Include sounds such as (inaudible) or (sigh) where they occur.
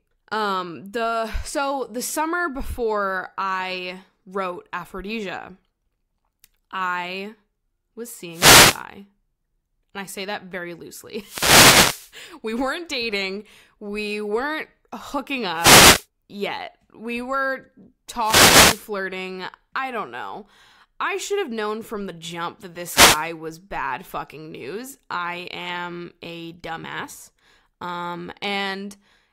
Um the so the summer before I wrote Aphrodisia, I was seeing this guy. And I say that very loosely. (laughs) we weren't dating, we weren't hooking up yet. We were talking, flirting, I don't know. I should have known from the jump that this guy was bad fucking news. I am a dumbass. Um, and